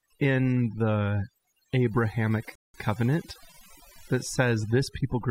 in the Abrahamic covenant, that says this people